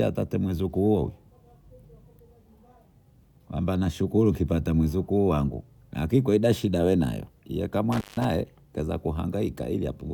asantemwezekuu kwamba nashukuru kupata mzukuu wangu. Nakikwadashida yenayo yekamwana nayo aanza kuhangaika ili apunguze